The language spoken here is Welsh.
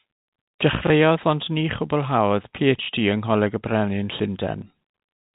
Dechreuodd, ond ni chwblhaodd, PhD yng Ngholeg y Brenin, Llundain.